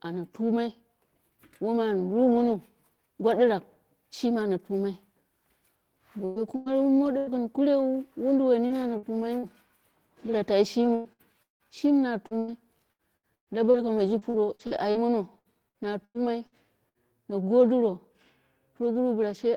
ana tumai, wom an yemono gwadirak shimi na tumai boye kuman modo gɨn kure, wai wunduwai nini na tumai wu bila tai shimiu. shinai na tumai la barka ma ji pro she aimono na tumai na godiro proguru bo she